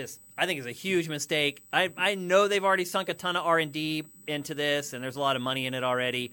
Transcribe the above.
just I think it's a huge mistake. I I know they've already sunk a ton of R and D into this, and there's a lot of money in it already.